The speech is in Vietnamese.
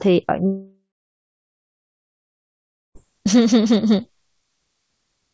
thì ở nhà